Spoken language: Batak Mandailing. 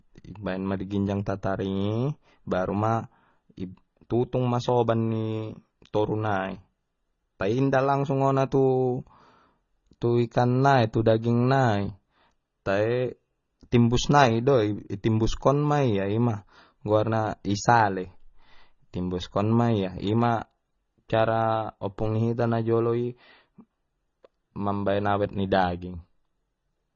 baen ma ginjang ni tataring i baru ma itutung ma soban itoru nai tai inda langsung ona tu-tu ikan nai tu daging nai tai timbus nai do itimbuskon ma ia ima goarna i sale itimbuskon ma ia ima cara oppung ni hita najolo i mambaen awet ni daging.